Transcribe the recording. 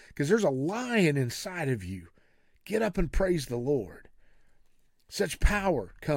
because there's a lion inside of you. Get up and praise the Lord. Such power